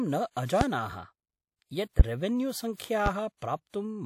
न अजानाः, यत् रेवेन्यूसङ्ख्याः प्राप्तुं